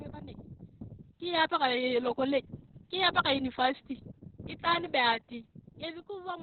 atanangeta neke kiyaa paka lokolej kiyaa paka university. Itaan be ati ngesi kisisoma